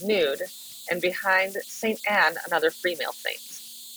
nude, and behind Saint Anne another female saint.